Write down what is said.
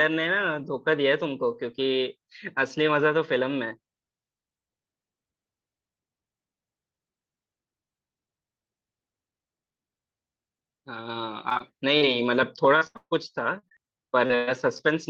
ने ना धोखा दिया है तुमको क्योंकि असली मजा तो फिल्म में है। आ, आ, नहीं नहीं मतलब थोड़ा सब कुछ था पर सस्पेंस